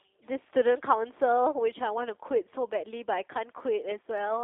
this student council which I want to quit so badly but I can't quit as well